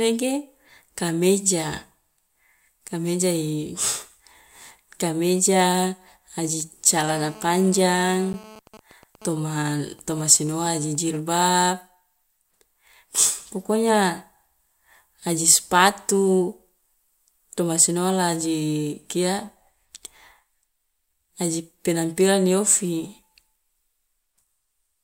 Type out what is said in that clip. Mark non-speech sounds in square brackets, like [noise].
nege kameja, kameja i [noise] kameja aji calana panjang, toma to ma sinoa aji jilbab [noise] pokonya aji spatu toma sinoa la aji kia aji penampilan i ofi,